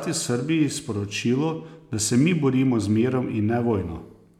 Srbiji sporočilo, da se mi borimo z mirom in ne vojno!